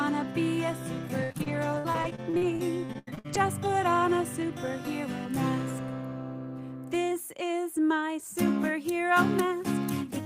wanna be a superhero like me, just put on a superhero mask. This is my superhero mask. It